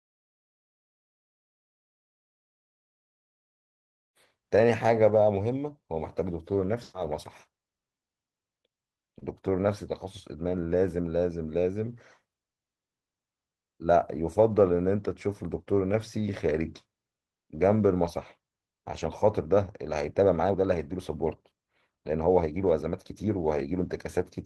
تاني حاجة بقى مهمة هو محتاج دكتور نفسي على المصح دكتور نفسي تخصص إدمان لازم لازم لازم لا يفضل إن أنت تشوف دكتور نفسي خارجي جنب المصح عشان خاطر ده اللي هيتابع معاه وده اللي هيديله سبورت لأن هو هيجيله أزمات كتير وهيجيله انتكاسات